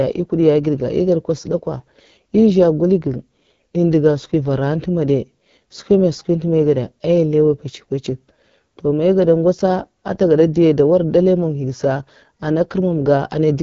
eh kudi eged'ga eh ged kwas'dekwa izya goli'gwan eh ndiga skwi nvara nte nte'madai shkwe'me skwi nte me agada eh lewa mpechek mpechek to man eh gwada ngotsa an nte gada diya ain da nwar'ka'na dumamhigsa ana ker'mamga ana